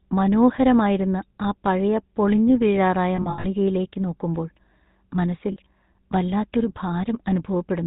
മനോഹരമായിരുന്ന ആ പഴയ പൊളിഞ്ഞുവീഴാറായ മാളികയിലേക്ക് നോക്കുമ്പോൾ മനസ്സിൽ വല്ലാത്തൊരു ഭാരം അനുഭവപ്പെടുന്നു.